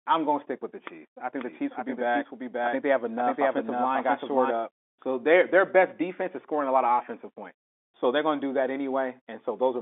I'm going to stick with the Chiefs. I think the Chiefs will be back. I think they have enough. Offensive line got short up. So their their best defense is scoring a lot of offensive points. So they're going to do that anyway. And so those are